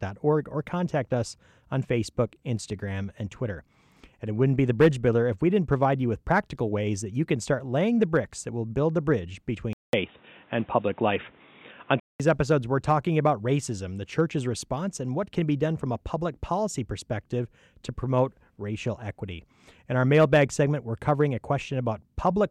or contact us on Facebook, Instagram, and Twitter. And it wouldn't be the bridge builder if we didn't provide you with practical ways that you can start laying the bricks that will build the bridge between faith and public life. On today's episodes, we're talking about racism, the church's response, and what can be done from a public policy perspective to promote racial equity. In our mailbag segment, we're covering a question about public